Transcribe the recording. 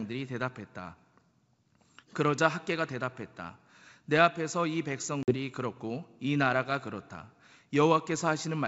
대답했다. 그러자 학계가 대답했다. 내 앞에서 이 백성들이 그렇고 이 나라가 그렇다. 여호와께서 하시는